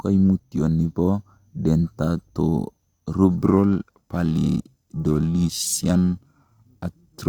koimutioni bo dentatorubral pallidoluysian atrophy